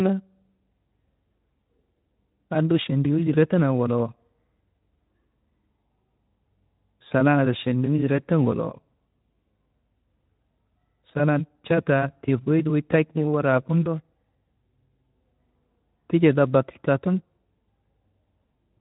tunna, ado šendiwiš rattana ngolowo. Saladar šendiwiš ratta ngolowo, salad ca taa tifoyit wuyi taki wu rakundo, ti ca taa bakil ta tunu,